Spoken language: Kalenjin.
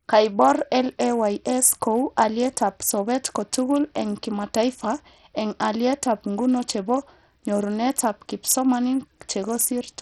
Kaibor LAYS kou alietab sobet kotugul eng kimataifa eng alitab nguno chebo nyorunetab kipsomanink chekosirto